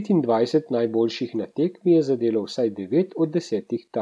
petindvajset najboljših na tekmi je zadelo vsaj devet od desetih